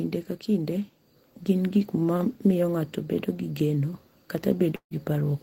kinde ka kinde gin gik ma miyo ng’ato bedo gi geno kata bedo gi parruok